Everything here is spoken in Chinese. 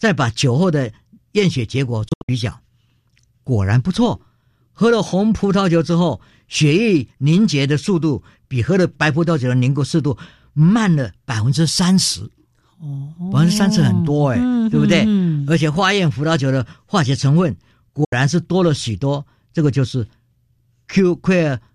再把酒后的验血结果做比较，果然不错。喝了红葡萄酒之后，血液凝结的速度比喝了白葡萄酒的凝固速度慢了百分之三十。哦，百分之三十很多哎，对不对？而且化验葡萄酒的化学成分果然是多了许多。这个就是，Q r